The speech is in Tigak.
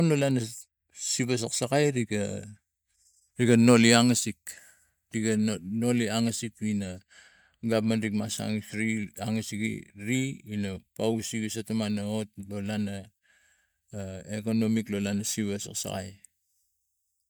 lo lana siva saksakai rika noli angasik ina gopman rik mas sang ri angasik ri ina pausik sotoman no hot lo lana economik lana siva saksakai.